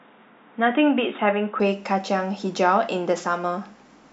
nothing beats having Kuih Kacang Hijau in the summer